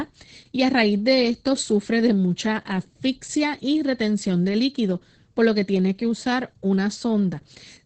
y a raíz de esto sufre de mucha asfixia y retención de líquido por lo que tiene que usar una sonda.